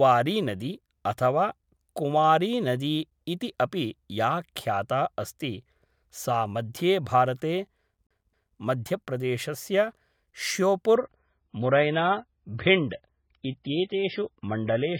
कुवारीनदी अथवा कुँवारीनदी इति अपि या ख्याता अस्ति, सा मध्ये भारते मध्यप्रदेशस्य श्योपुर्, मुरैना, भिण्ड् इत्येतेषु मण्डलेषु